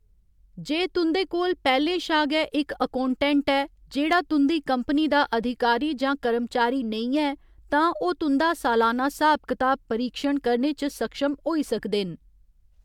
जे तुं'दे कोल पैह्‌लें शा गै इक अकौटेंट्ट ऐ जेह्‌‌ड़ा तुं'दी कंपनी दा अधिकारी जां कर्मचारी नेईं ऐ, तां ओह्‌‌ तुं'दा सालाना स्हाब कताब परीक्षण करने च सक्षम होई सकदे न।